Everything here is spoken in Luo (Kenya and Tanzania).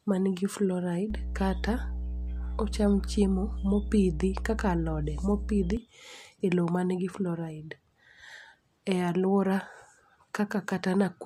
manigi flouride kata ocham chiemo mopidhi kaka alode mopidhi e loo manigi flouride e aluora kaka kata Nakuru